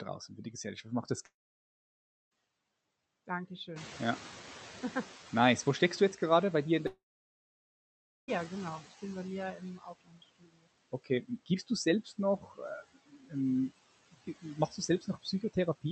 draußen, für die Gesellschaft, macht das Dankeschön. Ja. nice. Wo steckst du jetzt gerade bei dir in Trier, genau. Ich bin bei mir im Aufnahmestudio. Okay. Gibst du selbst noch, äh, ähm, machst du selbst noch Psychotherapie?